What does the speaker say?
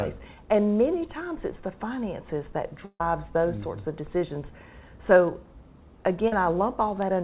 place. Right. And many times it's the finances that drives those mm -hmm. sorts of decisions. So again, I lump all that